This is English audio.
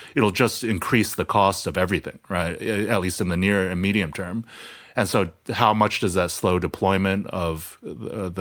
It'll just increase the cost of everything, right? At least in the near and medium term. And so, how much does that slow deployment of uh,